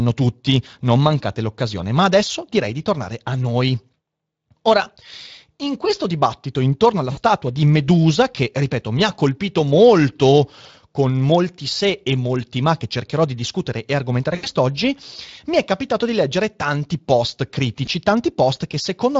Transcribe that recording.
tutti. Non mancate l'occasione, ma adesso direi di tornare tornare a noi. Ora, in questo dibattito intorno alla statua di Medusa, che ripeto mi ha colpito molto con molti se e molti ma che cercherò di discutere e argomentare quest'oggi, mi è capitato di leggere tanti post critici, tanti post che secondo